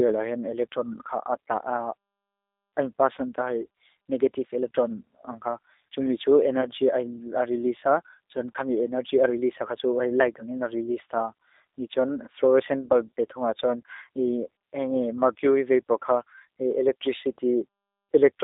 haun electron ka ata pasan ta hai negative electron haun ka tun bichu energy haun a release ha tun. Kami energy a release haun ha tun white light haun a release ta tun fluorescent bulb pau maa tun mercury vapor haun ka electricity electron